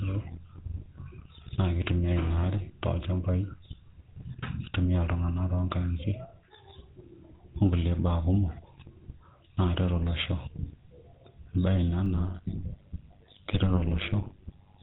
naa keitumiai inaare tolchambai neitumia iltung'anak toonkang'itie onkulie baa kumok naret olosho, embae inaa naa keret olosho